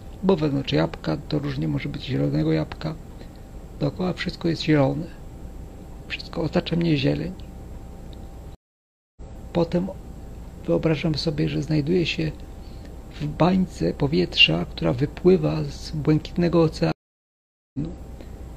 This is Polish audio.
bo wewnątrz jabłka to różnie może być zielonego jabłka. Dookoła wszystko jest zielone. Wszystko otacza mnie zieleń. Potem wyobrażam sobie, że znajduję się w bańce powietrza, która wypływa z błękitnego oceanu.